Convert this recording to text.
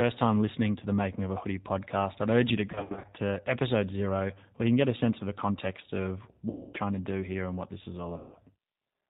first time listening to the Making of a Hoodie podcast, I'd urge you to go back to episode zero where you can get a sense of the context of what trying to do here and what this is all about